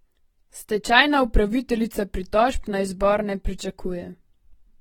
Stečajna upraviteljica pritožb na izbor ne pričakuje.